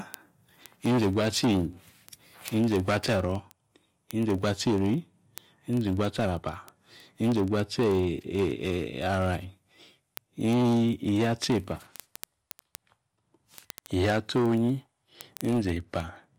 mzeguatsenyi mzeguatsero mzeguatseri mzeguatsarapa mzeguatsaren ishieatsepa ishieatsonyi mzeepa